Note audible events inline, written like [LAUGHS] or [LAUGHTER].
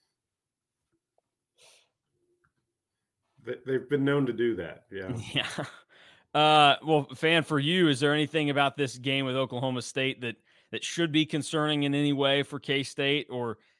They've been known to do that. Yeah. [LAUGHS] Yeah. Uh, well, fan, for you, is there anything about this game with Oklahoma State that that should be concerning in any way for K State, or